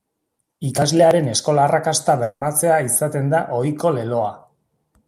Ikaslearen eskola-arrakasta bermatzea izaten da ohiko leloa.